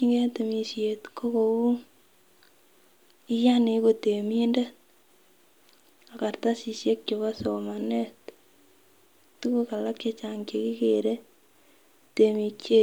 en temishet ko kou iyan iiku temindet ak kartasishek alak chebo somanet ak tuguk alak chechang chekikere temik